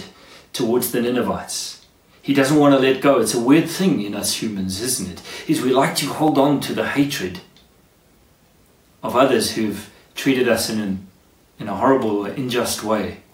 towards the Ninevites. He doesn't want to let go. It's a weird thing in us humans, isn't it? Is we like to hold on to the hatred of others who've treated us in, an, in a horrible or unjust way,